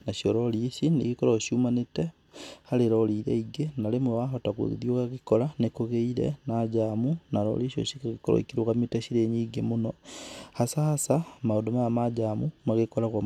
na cĩo rorĩ ĩcĩ ĩkoragwo cĩumanĩte harĩ rorĩ ĩrĩa ĩngĩ, na rĩmwe wahota gũgĩthĩĩ ũgagĩkora nĩkũgĩĩre na jamũ ,na rorĩ ĩcĩo ĩgakorwo ĩrũgamĩte cĩre nyĩngĩ mũno hasa hasa, maũndũ maya ma jamũ magĩkoragwo